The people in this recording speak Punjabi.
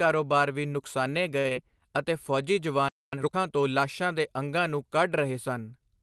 ਕਾਰੋਬਾਰ ਵੀ ਨੁਕਸਾਨੇ ਗਏ ਅਤੇ ਫੌਜੀ ਜਵਾਨ ਰੁੱਖਾਂ ਤੋਂ ਲਾਸ਼ਾਂ ਦੇ ਅੰਗਾਂ ਨੂੰ ਕੱਢ ਰਹੇ ਸਨ।